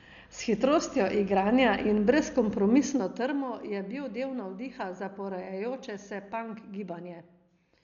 S hitrostjo igranja in brezkompromisno trmo je bil del navdiha za porajajoče se pank gibanje.